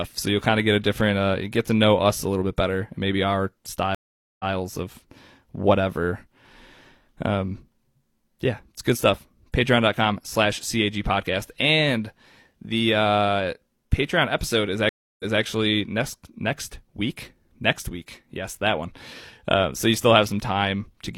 so you'll kind of get a different, uh, get to know us a little bit better, maybe our styles of whatever. Um, yeah, it's good stuff. Patreon.com slash CAG podcast. And the uh, Patreon episode is actually next next week. Next week. Yes, that one. Uh, so you still have some time to